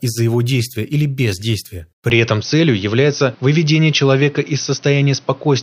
из-за его действия или бездействия. При этом целью является выведение человека из состояния спокойствия